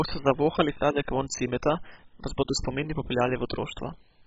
boste zavohali sladek vonj cimeta, vas bodo spomini popeljali v otroštvo.